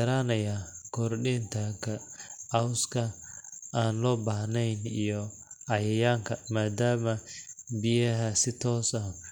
yaraana koritanka bixitanka coska an loo bahneyn iyo cayayanka maadama biyaha si toos ah